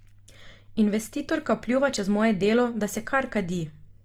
Investitorka pljuva čez moje delo, da se kar kadi.